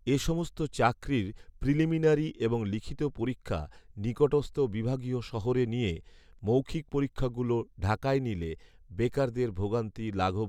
এ সমস্ত চাকরির প্রিলিমিনারি এবং লিখিত পরীক্ষা নিকটস্থ বিভাগীয় শহরে নিয়ে, মৌখিক পরীক্ষাগুলো ঢাকায় নিলে বেকারদের ভোগান্তি লাঘব